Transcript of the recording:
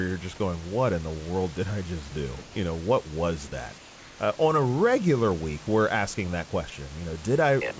you're just going, what in the world did I just do? You know, what was that? Uh, on a regular week, we're asking that question. You know, did I yeah.